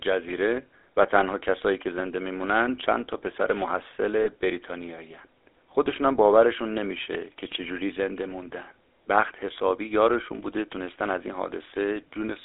جزیره و تنها کسایی که زنده میمونن چند تا پسر محصل بریتانیایی خودشون هم باورشون نمیشه که چجوری زنده موندن بخت حسابی یارشون بوده تونستن از این حادثه جون